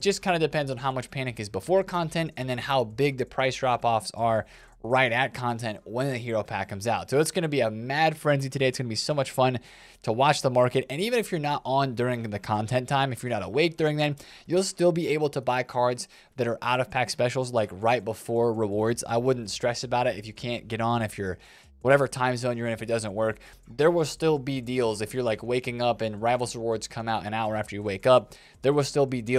just kind of depends on how much panic is before content, and then how big the price drop-offs are right at content when the hero pack comes out. So it's going to be a mad frenzy today. It's going to be so much fun to watch the market. And even if you're not on during the content time, if you're not awake during then, you'll still be able to buy cards that are out of pack specials like right before rewards. I wouldn't stress about it if you can't get on if you're whatever time zone you're in if it doesn't work there will still be deals if you're like waking up and rivals rewards come out an hour after you wake up there will still be deals